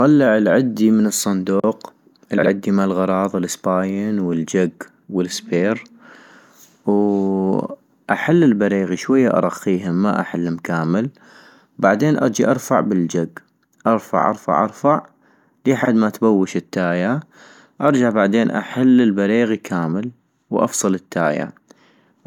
اطلع العدي من الصندوق، العدي مال غراض السباين والجك والسبير - واحل البريغي، شويه ارخيهم ما احلم كامل - بعدين اجي ارفع بالجك، ارفع ارفع ارفع، لي حد ما تبوش التايه -ارجع بعدين احل البريغي كامل، وافصل التاية -